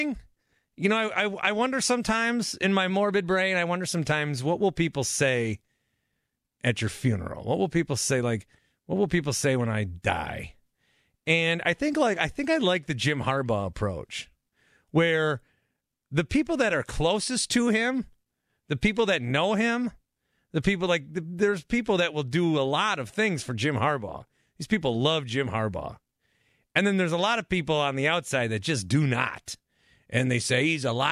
you know, I, I, I wonder sometimes in my morbid brain, I wonder sometimes what will people say at your funeral? What will people say? Like, what will people say when I die? And I think like I think I like the Jim Harbaugh approach, where the people that are closest to him, the people that know him, the people like the, there's people that will do a lot of things for Jim Harbaugh. These people love Jim Harbaugh. And then there's a lot of people on the outside that just do not. And they say he's a